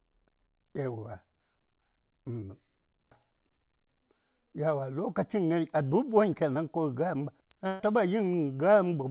aeywa hmmm aeywa lokachin ne abubuwan kenan kawai in gaya maka na taba yin gayamba